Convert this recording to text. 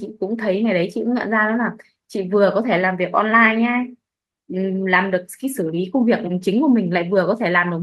chị cũng thấy ngày đấy chị cũng nhận ra đó là chị vừa có thể làm việc online nhá ừm, làm được cái xử lý công việc chính của mình lại vừa có thể làm được